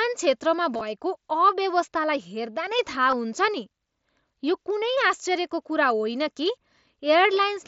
क्षेत्रमा भएको अव्यवस्थालाई हेर्दा नै थाहा हुन्छ नि, यो कुनै आश्चर्यको कुरा होइन कि एयरलाइन्सले